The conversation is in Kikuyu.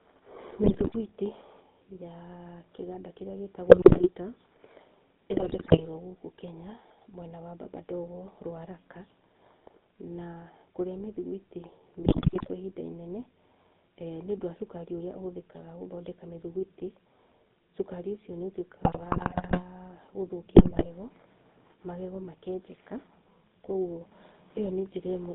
Mĩthiguiti ya kĩganda kĩrĩa gĩtagwo Nuvita ĩthondekagĩrwo gũkü Kenya mwena wa Baba Ndogo, Ruaraka. Na kũrĩa mĩthiguiti mĩingĩ kwa ihinda inene nĩ ũndũ wa cukari mũingĩ ũrĩa ũhũthĩkaga gũthondeka mĩthiguiti, cukari ũcio nĩ ũtuĩkaga wa gũthũkia magego, magego makenjeka. Kwoguo ĩyo nĩ njĩra ĩmwe